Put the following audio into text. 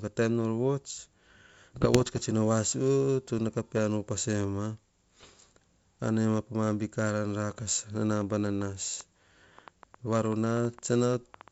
Ka vuts katsino vasisio ka. De ama tope an upas eme, anema ma big aran rakasa. Nabana nas,